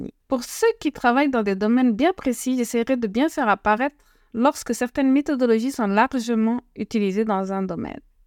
Pour ceux qui travaillent dans des domaines bien précis, j'essaierai de bien faire apparaître lorsque certaines méthodologies sont largement utilisées dans un domaine.